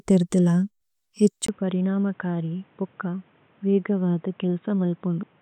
പരിണാമകാരി പഃകാ വിഗവാധികിലസമലപണി।